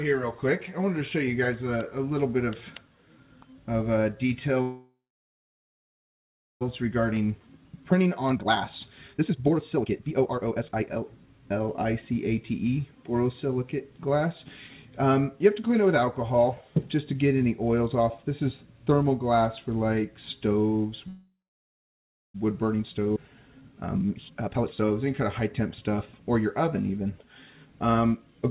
here real quick. I wanted to show you guys a, a little bit of, of uh, details regarding printing on glass. This is borosilicate, B-O-R-O-S-I-L-L-I-C-A-T-E, borosilicate glass. Um, you have to clean it with alcohol just to get any oils off. This is thermal glass for like stoves, wood burning stoves, um, uh, pellet stoves, any kind of high temp stuff, or your oven even. Um, a